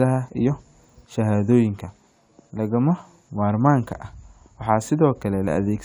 waxaa sithokale la